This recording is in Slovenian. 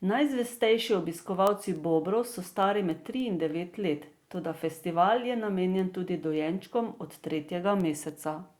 Najzvestejši obiskovalci Bobrov so stari med tri in devet let, toda festival je namenjen tudi dojenčkom od tretjega meseca.